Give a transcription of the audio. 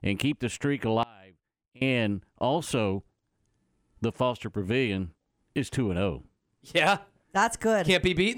and keep the streak alive, and also the Foster Pavilion is two and zero. Oh. Yeah, that's good. Can't be beaten